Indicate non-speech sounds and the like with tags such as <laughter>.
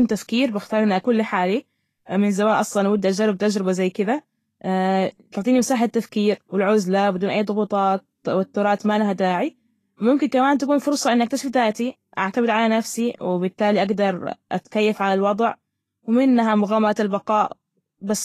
تفكير بختار إنى أكون لحالي من زمان أصلا ودي أجرب تجربة زي كده، <hesitation> تعطيني مساحة تفكير والعزلة بدون أي ضغوطات، توترات مالها أى داعي، ممكن كمان تكون فرصة إنك تشفي ذاتي، أعتمد على نفسي، وبالتالي أجدر أتكيف على الوضع ومنها مغامرة البقاء، بس